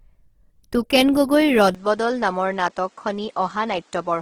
token গগৈৰ ৰদবদল নামৰ নাটকখনি অহা নাট্যবৰ্ষত